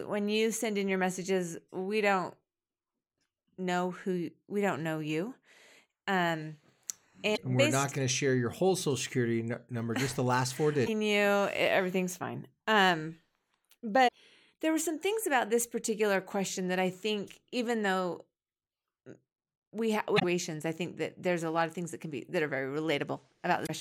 when you send in your messages, we don't know who we don't know you. Um, and we're not going to share your whole social security n- number, just the last four digits. you. Everything's fine. Um, but there were some things about this particular question that I think, even though we ha- we situations, I think that there's a lot of things that can be that are very relatable about question.